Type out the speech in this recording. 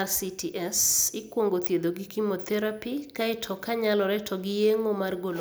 DSRCTs ikwongo thiedho gi chemotherapy, kae to ka nyalore to gi yeng'o mar golo